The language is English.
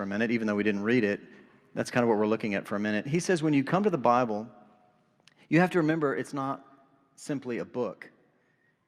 a minute, even though we didn't read it, that's kind of what we're looking at for a minute. He says, when you come to the Bible, you have to remember it's not simply a book,